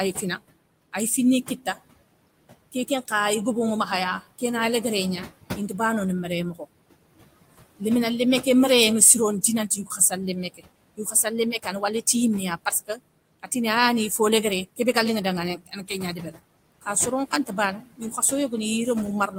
fina, ay fini kita kékén nkha iguobo nŋa makhaya, kéné léguéré gna, intabanono méré mokho. Lémina lémé ké mérénŋa sirone dinanti yougkhassa lémé ké, yougkhassa lémé ké ana wala ti yiméya passkeu atina ayani fo léguéré, kébéga linŋa da ana kégna débérini. Kha soron nkha nti bana, yougkhasso yogoniy i romou marna